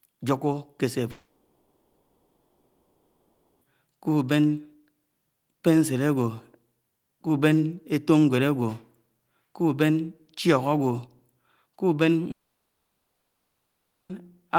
njúko̱ ke se áfo Kúben éto nwed agwo, kuben